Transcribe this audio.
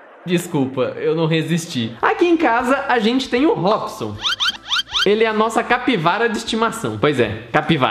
Desculpa, eu não resisti. Aqui em casa, a gente tem o Robson. Ele é a nossa capivara de estimação. Pois é, capivara.